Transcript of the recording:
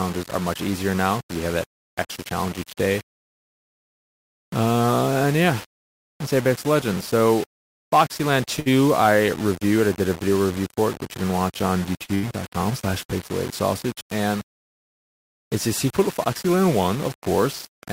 challenges are much easier now because you have that extra challenge each day. Uh, and yeah, that's Apex Legends. So Foxyland 2, I reviewed. I did a video review for it, which you can watch on youtube.com slash pixelated sausage. And it's a sequel to Foxyland 1, of course.